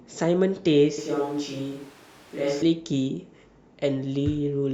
Simon Tay Seong Chee Leslie Kee and Li Rulin